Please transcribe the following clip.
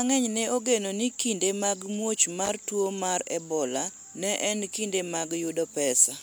mang'eny ne ogeno ni kinde mag muoch mar tuo mar ebola ne en kinde mag yudo pesa